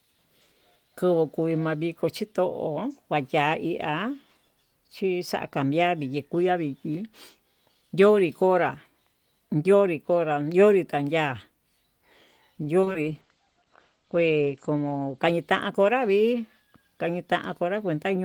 kobo'o ko'o mayito chito'o kuu ya'a ihá, chixa'a cambiar minikuya vichí yonri konra yonri kanya'a yonre kue tañita vii, kañitan hora kuenta